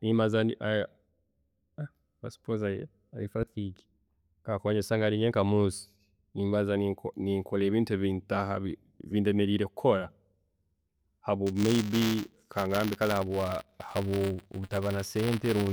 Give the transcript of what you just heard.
nimbanza nimbaanza ninkora ebintu ebitaaha bindemeriire kukola babwa may be kangambe kare habwokutaba na sente lundi